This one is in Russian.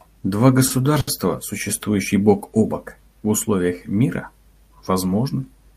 Два государства, существующие бок о бок в условиях мира, возможны.